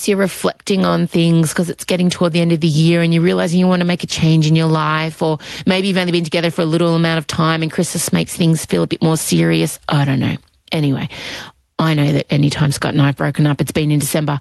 you're reflecting on things because it's getting toward the end of the year and you're realizing you want to make a change in your life, or maybe you've only been together for a little amount of time and Christmas makes things feel a bit more serious. I don't know. Anyway, I know that anytime Scott and I have broken up, it's been in December.